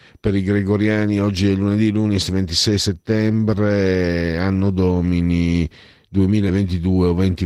Per i gregoriani oggi è lunedì, lunedì 26 settembre, anno domini 2022 o